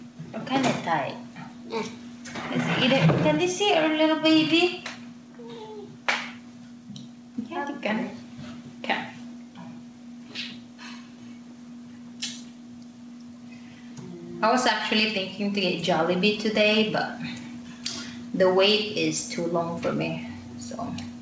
We're kind of tired. Let's eat it. Can they see our little baby? Yeah, they can. Okay. I was actually thinking to get Jollibee today, but the wait is too long for me. So,